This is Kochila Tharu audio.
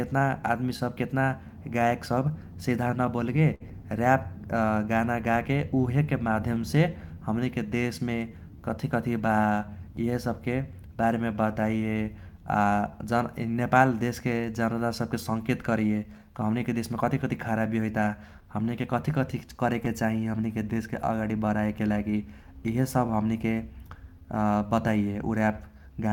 केतना आदमी सब केतना गायक सब सीधा नबोलके र्याप गाना गाके उहेके माध्यमसे हमनिके देशमे कथी कथी बा इहे सबके बारेमे ताइये। आ जब नेपाल देशके जनता सबके संकेत करैये। हमनिके देशमे कथी कथी खराबी होईता, हमनिके कथी कथी करेके चाही हमनिके देशके अगाडि बढाईके लागि इहे सब हमनिके बताइये ऊ र्याप